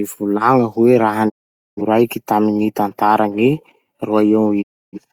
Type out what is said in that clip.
mivolagna hoe raha-niseho raiky tamy gny tantara gny Rayau-Uni?